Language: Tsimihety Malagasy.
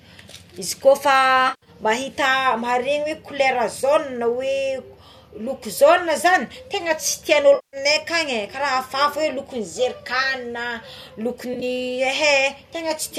Izy kôfa mahita mahare oe kolera jaune hoe loko jaune zagny tegna tsy tiagn'olo agnay akagny e ka raha afahafa lokon'ny zerikanina loko ny ehehe tegna tsy